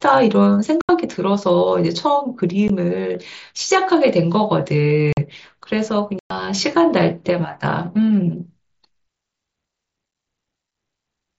이런 생각이 들어서 이제 처음 그림을 시작하게 된 거거든. 그래서 그냥 시간 날 때마다, 음,